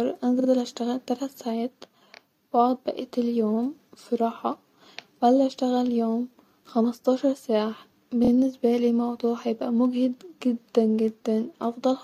اني انزل اشتغل تلات ساعات-واثعد بقيت اليوم في راحه-ولا اشتغل يوم خمستاشر ساعه-بالنسبالي الموضوع هيكون مجهد جدا جدا-افضل